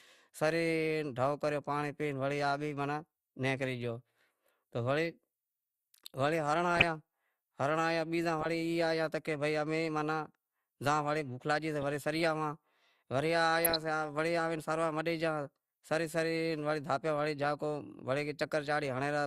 سری ڈھو کریو پانڑی پیئے وری آوے ماناں نیکری گیو تو وڑے ہنرنڑ آیا، ہنرنڑ آیا تو بیزا وڑی ای آیا تا کہ زام بوکھ لاگی سے وڑی سری آواں وڑی آیا سروا مٹی گیا سری سری وڑے دھاپیو وری زں چکر چاڑی ہنڑے زائے